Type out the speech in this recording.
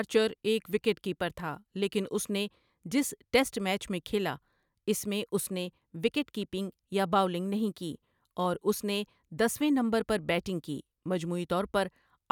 Archer ایک wicket keeper تھا، لیکن اس نے جس ٹیسٹ میچ میں کھیلا اس میں اس نے وکٹ کیپنگ یا باؤلنگ نہیں کی، اور اس نے دس ویں نمبر پر بیٹنگ کی مجموعی طور پر،